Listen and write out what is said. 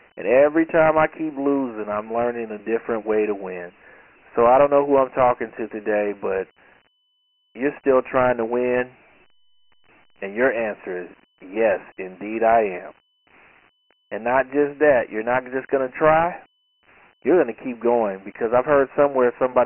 And every time I keep losing, I'm learning a different way to win. So I don't know who I'm talking to today, but you're still trying to win. And your answer is yes, indeed I am. And not just that, you're not just going to try, you're going to keep going because I've heard somewhere somebody